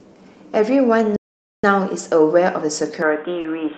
everyone now is aware of the security risk